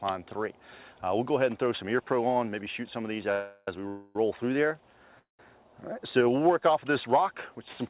find three. Uh, we'll go ahead and throw some ear pro on, maybe shoot some of these as we roll through there. Right, so we'll work off this rock, which is some